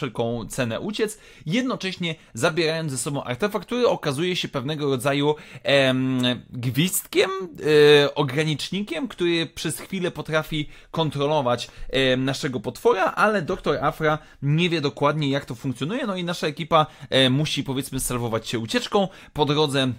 wszelką cenę uciec, jednocześnie zabierając ze sobą artefakt, który okazuje się pewnego rodzaju em, gwizdkiem, e, ogranicznikiem, który przez chwilę potrafi kontrolować e, naszego potwora, ale doktor Afra nie wie dokładnie jak to funkcjonuje, no i nasza ekipa e, musi powiedzmy salwować się ucieczką, po drodze